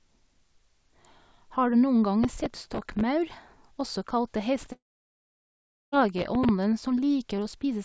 Har du noen gang sett stokkmaur , også kalt hestemaur, plageånden som liker å spise